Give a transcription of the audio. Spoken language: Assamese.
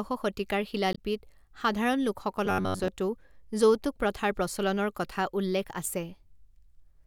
শতিকাৰ শিলালিপিত সাধাৰণ লোকসকলৰ মাজতো যৌতুক প্ৰথাৰ প্ৰচলনৰ কথা উল্লেখ আছে।